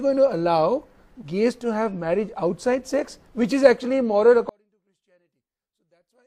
going to allow gays to have marriage outside sex, which is actually immoral according to Christianity. So that's why